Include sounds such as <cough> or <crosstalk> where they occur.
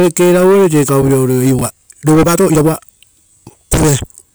kerau vere osa ikau osa ikau vira urio rovere. Iuu rovere, iuu uva, rovopatoa iravu <hesitation>